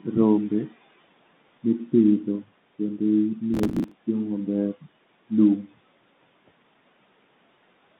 rombe mi poidho kendo imiyogi chiemo maber, lum.